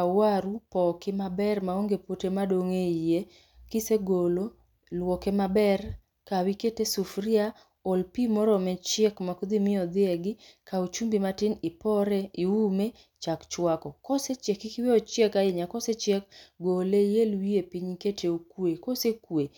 kaw waru poki maber maonge pote madong'ie iye. Kisegolo, luoke maber, kawe ikete sufria, ol pi morome chiek mokdhi mi odhiegi. Kaw chumbi matin ipore, iume, chak chwako. Kosechiek kik iwe ochieg ahinya, kosechiek gole iel wiye piny ikete okwe. Kosekwe,